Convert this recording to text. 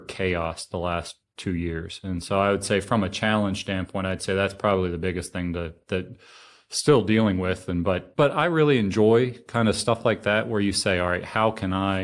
chaos the last two years and so i would say from a challenge standpoint i'd say that's probably the biggest thing that that still dealing with and but but I really enjoy kind of stuff like that where you say all right how can I